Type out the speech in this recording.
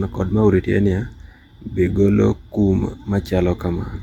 kod Mauritania be golo kum machalo kamano.